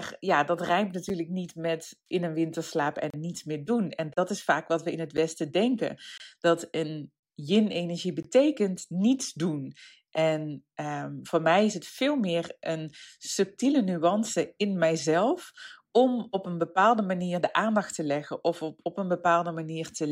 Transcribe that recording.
ja, dat rijmt natuurlijk niet met in een winterslaap en niets meer doen. En dat is vaak wat we in het Westen denken. Dat een yin-energie betekent niets doen. En ehm, voor mij is het veel meer een subtiele nuance in mijzelf om op een bepaalde manier de aandacht te leggen of op, op een bepaalde manier te